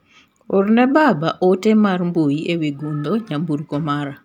Orne baba ote mar mbui ewi gundho nyamburko mara.